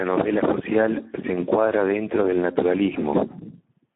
novela social, se encuadra dentro del naturalismo.